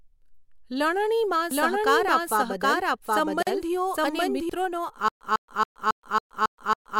લણણીમાં સહકાર આપવા બદલ સંબંધીઓ અને મિત્રોનો